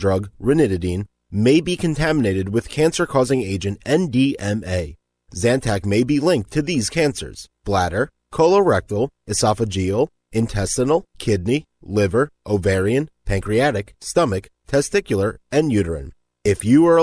drug ranitidine may be contaminated with cancer-causing agent NDMA. Zantac may be linked to these cancers: bladder, colorectal, esophageal, intestinal, kidney, liver, ovarian, pancreatic, stomach, testicular, and uterine. If you or a